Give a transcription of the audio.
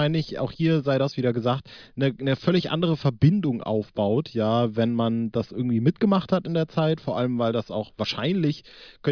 wahrscheinlich, auch hier sei das wieder gesagt, eine, eine völlig andere Verbindung aufbaut, ja, wenn man das irgendwie mitgemacht hat in der Zeit, vor allem weil das auch wahrscheinlich, könnte